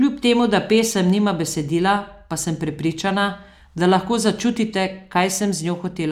Kljub temu da pesem nima besedila, pa sem prepričana, da lahko začutite, kaj sem z njo hotela